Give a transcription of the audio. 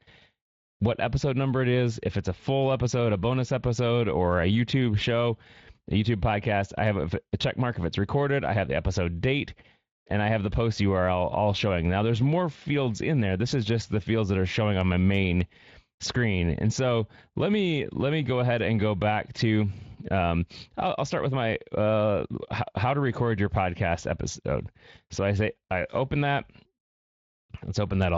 what episode number it is, if it's a full episode, a bonus episode, or a YouTube show, a YouTube podcast. I have a check mark if it's recorded. I have the episode date and I have the post URL all showing. Now there's more fields in there. This is just the fields that are showing on my main screen. And so let me let me go ahead and go back to um, I'll, I'll, start with my uh, how to record your podcast episode. So I say I open that Let's open that all